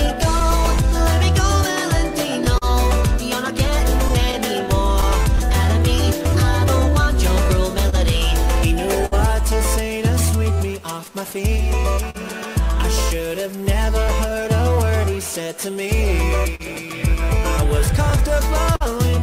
me go, let me go, Valentino. You're not getting any more out of me. I don't want your cruel melody. He knew what to say to sweep me off my feet. I should have never heard a word he said to me. I was comfortable in